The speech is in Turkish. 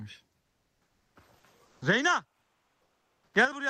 Reyna! Gel buraya.